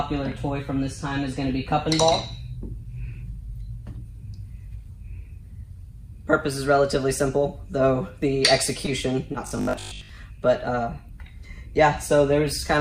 popular toy from this time is going to be cup and ball. Purpose is relatively simple, though the execution, not so much. But uh, yeah, so there's kind